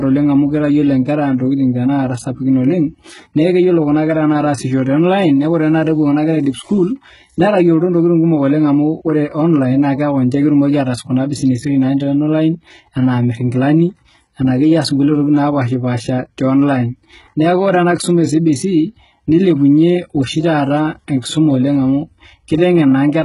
amu kitayiolo Nkera ntokitin sapukin oleng neeku keyiolo Kuna kera ataasisho tee online neeku ore epuo Kuna kera audip sukuul netayiolito ataas ntokin kumok neeku ore online netayiolito ataas Kuna businessi oshi natii online enaa amir enkilani enakeyie aas entokin naapasha tee online neeku ore ena kisuma ee CBC nilepunye oshi taata enkusuma amu kitengen naa Nkera